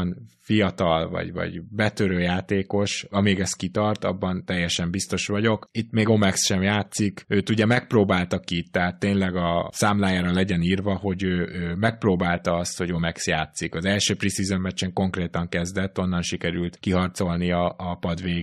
fiatal vagy, vagy betörő játékos, amíg ez kitart, abban teljesen biztos vagyok. Itt még Omex sem játszik, őt ugye megpróbálta ki, tehát tényleg a számlájára legyen írva, hogy ő, ő megpróbálta azt, hogy Omex játszik. Az első preseason meccsen konkrétan kezdett, onnan sikerült kiharcolni a, a pad